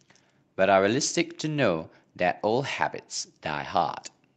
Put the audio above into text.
but are realistic to know that old habits die hard